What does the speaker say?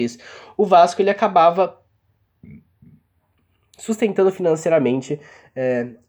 o Vasco ele acabava sustentando financeiramente é,